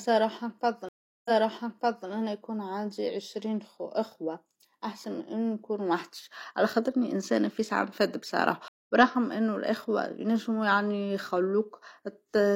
بصراحه نفضل أني يكون عندي عشرين خو، أخوه أحسن من أنو نكون وحدي، علاخاطرني إنسانه فالساع نفد بصراحه، ورغم أنو الإخوه ينجمو يعني يخلوك ت-